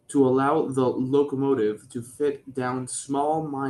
to allow the locomotive to fit down small